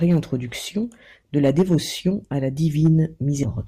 réintroduction de la dévotion à la Divine Miséricorde.